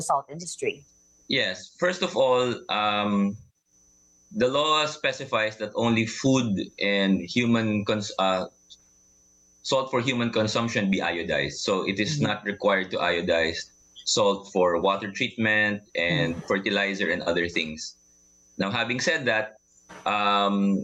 salt industry. Yes. First of all, um, the law specifies that only food and human uh, salt for human consumption be iodized. So it is mm -hmm. not required to iodize salt for water treatment and hmm. fertilizer and other things. Now, having said that, um,